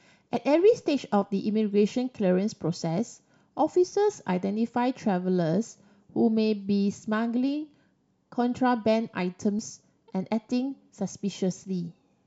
at every stage of the immigration clearance process officers identify travellers who may be smuggling contraband items and acting suspiciously